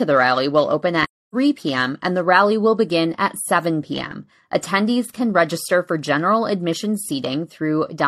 to the rally will open at 3 p.m. and the rally will begin at 7 p.m. Attendees can register for general admission seating through